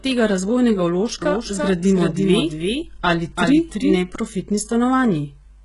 tega razvojnega vložka zgradimo dve, ali tri, neprofitni stanovanji?